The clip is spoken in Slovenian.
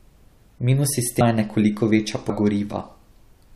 Minus sistema je nekoliko večja goriva.